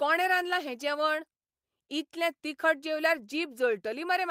कोणें रांदलां हें जेवण? इतलें तिखट जेवल्यार जीब जळटली मरे